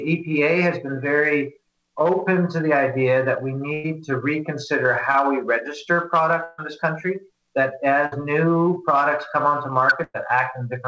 EPA has been very open to the idea that we need to reconsider how we register products in this country, that as new products come onto market that act in different